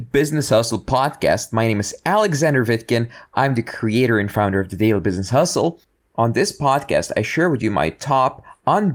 Business Hustle podcast. My name is Alexander Vitkin. I'm the creator and founder of the Daily Business Hustle. On this podcast, I share with you my top